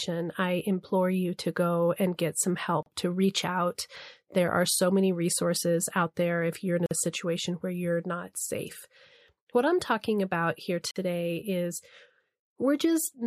I implore you to go and get some help, to reach out. There are so many resources out there if you're in a situation where you're not safe. What I'm talking about here today is we're just